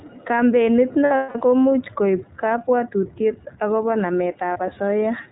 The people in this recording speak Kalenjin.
Kampenit notok ko much koip kabuatutiet akobo namet ab asoya